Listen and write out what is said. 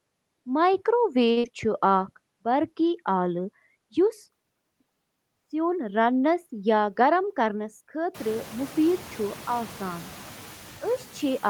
refrigerator چھِ fridge کِس أنٛدرِمِس حصہٕ پٮ۪ٹھ گرمی ہٹاونہٕ خٲطرٕ ریفریجرنٹُک بند نظام استعمال کٔرِتھ کٲم کران، یُس